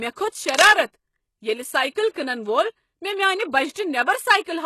مےٚ کھوٚت شرارتھ ییٚلہ سایکل کٕنن وول مےٚ میٛانہ بجٹہٕ نیبر سایکل